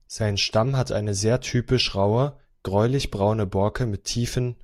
Sein Stamm hat eine sehr typische raue, gräulich-braune Borke mit tiefen,